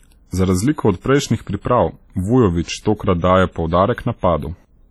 Za razliko od prejšnjih priprav Vujović tokrat daje poudarek napadu.